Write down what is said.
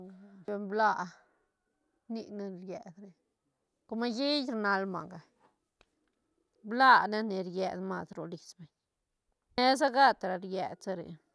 manga gan blaal nic nac ni ried re com hiit rinal manga blaal nac ni riet mas ru ro lis beñ nesa gac ra riet sa re